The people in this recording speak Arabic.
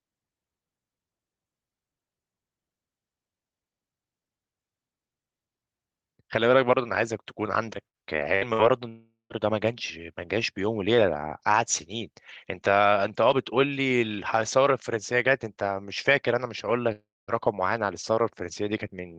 خلي بالك برضه انا عايزك تكون عندك علم برضه ده ما جانش ما جاش بيوم وليله ده قعد سنين انت انت اه بتقول لي الح- الثوره الفرنسيه جت انت مش فاكر انا مش هقول لك رقم معين على الثوره الفرنسيه دي كانت من